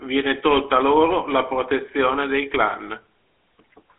viene tolta loro la protezione dei clan.